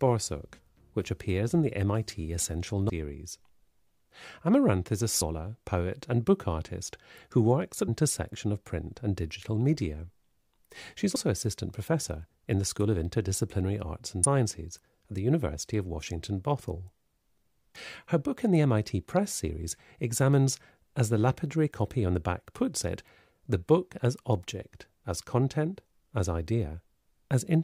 Borsuk, which appears in the MIT Essential series. Amaranth is a scholar, poet, and book artist who works at intersection of print and digital media. She's also assistant professor in the School of Interdisciplinary Arts and Sciences at the University of Washington Bothell. Her book in the MIT Press series examines, as the lapidary copy on the back puts it, the book as object, as content, as idea, as